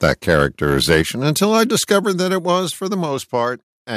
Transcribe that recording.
that characterization until I discovered that it was, for the most part,